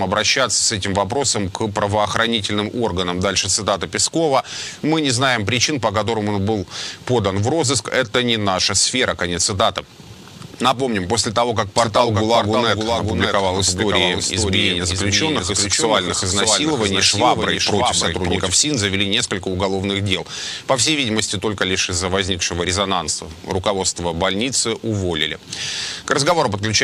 обращаться с этим вопросом к правоохранительным органам. Дальше цитата Пескова. «Мы не знаем причин, по которым он был подан в розыск. Это не наша сфера». Конец цитаты. Напомним, после того, как портал ГУЛАГу.нет опубликовал истории избиения заключенных и сексуальных изнасилований, шваброй против сотрудников СИН завели несколько уголовных дел. По всей видимости, только лишь из-за возникшего резонанса. Руководство больницы уволили. К разговору подключается